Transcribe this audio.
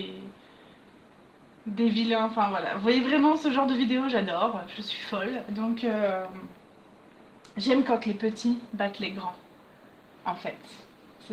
des, vilains, enfin voilà. Vous voyez vraiment ce genre de vidéos, j'adore, je suis folle. Donc j'aime quand les petits battent les grands, en fait. C'est